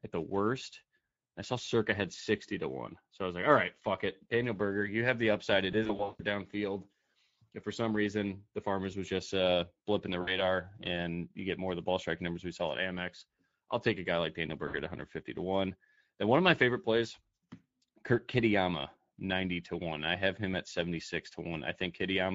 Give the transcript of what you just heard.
at the worst. I saw Circa had 60 to 1. So I was like, all right, fuck it. Daniel Berger, you have the upside. It is a watered down field if for some reason the Farmers was just uh, blipping the radar and you get more of the ball strike numbers we saw at Amex, I'll take a guy like Daniel Berger at 150 to 1. Then one of my favorite plays, Kurt Kitayama, 90 to 1. I have him at 76 to 1. I think Kitayama